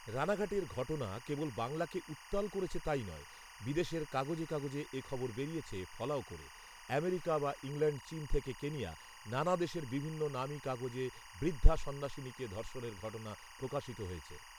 রানাঘাটের ঘটনা কেবল বাংলাকে উত্তাল করেছে তাই নয়, বিদেশের কাগজে কাগজে এ খবর বেরিয়েছে ফলাও করে৷ আমেরিকা বা ইংল্যান্ড, চীন থেকে কেনিয়া, নানা দেশের বিভিন্ন নামী কাগজে বৃদ্ধা সন্ন্যাসিনীকে ধর্ষণের ঘটনা প্রকাশিত হয়েছে।